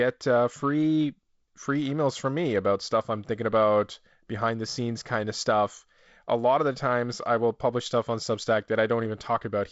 get uh, free free emails from me about stuff I'm thinking about, behind the scenes kind of stuff. A lot of the times I will publish stuff on Substack that I don't even talk about